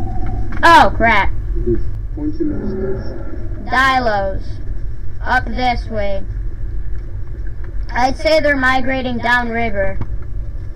Oh, crap. Dilos. Up this way. I'd say they're migrating downriver.